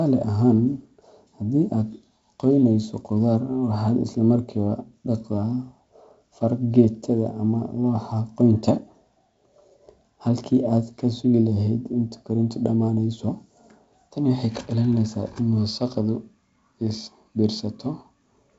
nadhifineyso jokaada, halki aa kasugeso karinta, tani waxee cawineysaa in wasaqdu.